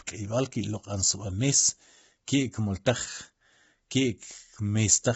pk'eyb'al ki'loq'nsb'al mees ke kmotaj ke kmestaj